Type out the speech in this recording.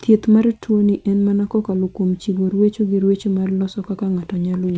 Thieth mar tuo ni en mana kokalo kuom chiwo ruecho gi ruecho ma loso kaka ng'ato nyalo